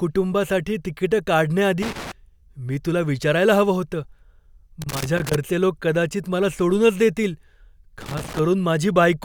कुटुंबासाठी तिकिटं काढण्याआधी मी तुला विचारायला हवं होतं. माझ्या घरचे लोक कदाचित मला सोडूनच देतील, खास करून माझी बायको.